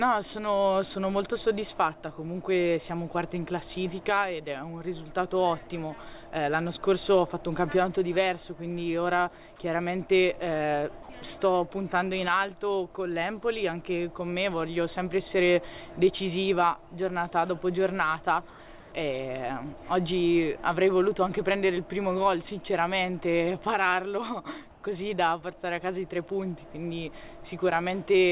no, sono, sono, molto soddisfatta, comunque siamo quarta in classifica ed è un risultato ottimo. Eh, l'anno scorso ho fatto un campionato diverso, quindi ora chiaramente eh, sto puntando in alto con l'Empoli, anche con me voglio sempre essere decisiva giornata dopo giornata. E oggi avrei voluto anche prendere il primo gol, sinceramente, pararlo, così da portare a casa i tre punti, quindi sicuramente